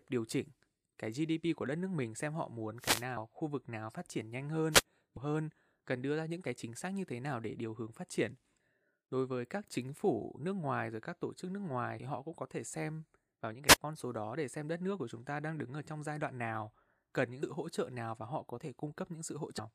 điều chỉnh cái GDP của đất nước mình xem họ muốn cái nào, nào, khu vực nào phát triển nhanh hơn, hơn, cần đưa ra những cái chính sách như thế nào để điều hướng phát triển. Đối với các chính phủ nước ngoài rồi các tổ chức nước ngoài thì họ cũng có thể xem vào những cái con số đó để xem đất nước của chúng ta đang đứng ở trong giai đoạn nào, cần những sự hỗ trợ nào và họ có thể cung cấp những sự hỗ trợ nào.